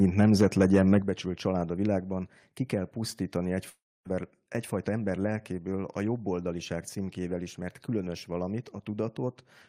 megint nemzet legyen, megbecsült család a világban, ki kell pusztítani egyfajta ember, egyfajta ember lelkéből a jobboldaliság címkével ismert különös valamit, a tudatot,